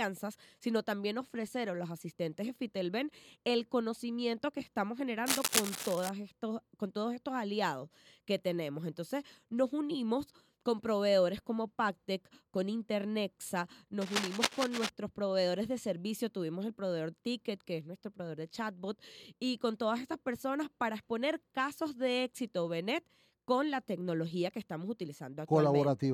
alianzas, sino también ofrecer a los asistentes de Fitelben el conocimiento que estamos generando con, todas estos, con todos estos aliados que tenemos. Entonces nos unimos con proveedores como Pactec, con Internexa, nos unimos con nuestros proveedores de servicio, tuvimos el proveedor Ticket, que es nuestro proveedor de chatbot y con todas estas personas para exponer casos de éxito. Benet con la tecnología que estamos utilizando actualmente. Colaborativa,